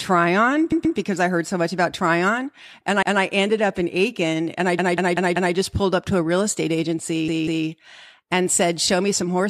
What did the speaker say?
Tryon because I heard so much about Tryon. And I ended up in Aiken and I just pulled up to a real estate agency and said, show me some horse